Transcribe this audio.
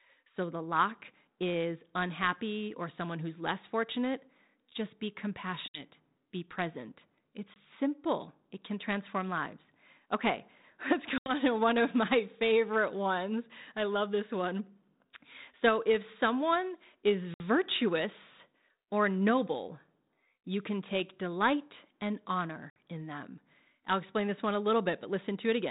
So the lock is unhappy or someone who's less fortunate, just be compassionate, be present. It's simple, it can transform lives. Okay, let's go on to one of my favorite ones. I love this one. So if someone is virtuous or noble, you can take delight and honor in them. I'll explain this one a little bit, but listen to it